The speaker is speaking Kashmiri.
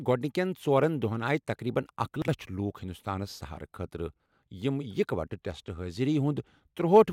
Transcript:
گوڑنِکٮ۪ن ژورَن دوہَن آۓ تقریبن اکھَ لچھَ لوک ہندوستانس سٕہارٕ خٲطرٕ، یٔمۍ اِکہٕ ووٹہٕ ٹیسٹہٕ حٲضری ہُنٛد تٔرہاٹھ